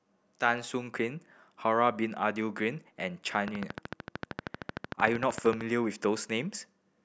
Tan Soo Khoon Harun Bin Abdul Ghani and Chua Nam are you not familiar with those names